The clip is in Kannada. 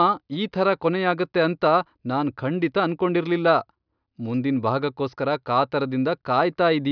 ಈ ಥರ ಕೊನೆಯಾಗತ್ತೆ ಅಂತ ನಾನ್ ಖಂಡಿತ ಅನ್ಕೊಂಡಿರ್ಲಿಲ್ಲ. ಮುಂದಿನ್ ಭಾಗಕ್ಕೋಸ್ಕರ ಕಾತರದಿಂದ ಕಾಯ್ತಾ